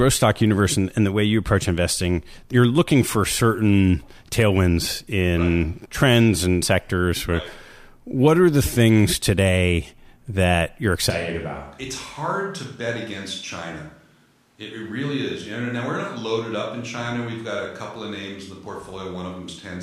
growth stock universe and, and the way you approach investing, you're looking for certain tailwinds in right. trends and sectors. Right. What are the things today that you're excited about? It's hard to bet against China. It, it really is. You know, now we're not loaded up in China. We've got a couple of names in the portfolio. One of them is Tencent.